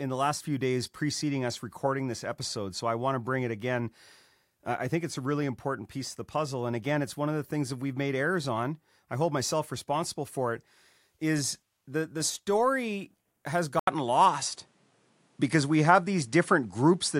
in the last few days preceding us recording this episode, so I want to bring it again I think it's a really important piece of the puzzle. And again, it's one of the things that we've made errors on. I hold myself responsible for it. Is the the story has gotten lost because we have these different groups that